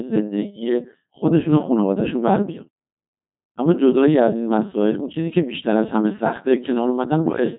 زندگی خودشون و خانوادهشون بر بیان اما جدایی از این مسائل اون چیزی که بیشتر از همه سخته کنار اومدن با